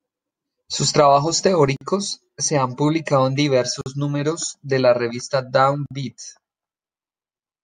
Sus trabajos teóricos, se han publicado en diversos números de la revista Down Beat.